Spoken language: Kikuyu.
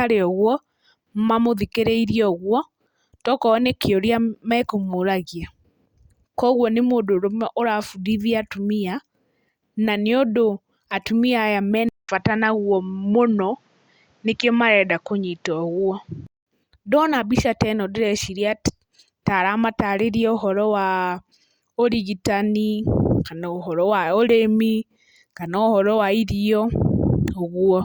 ũguo mamũthikĩrĩirie ũguo tokorwo nĩ kĩũria mekũmũragia. Koguo nĩ mũndũrũme ũrabundithia atumia, na nĩ ũndũ atumia aya mena bata naguo mũno, nĩkĩo marenda kũnyita ũguo. Ndona mbica ta ĩno ndĩreciria ta aramatarĩria ũhoro wa ũrigitani, kana ũhoro wa ũrĩmi, kana ũhoro wa irio ũguo.